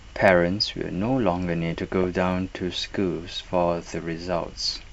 parents will no longer need to go down to schools for the results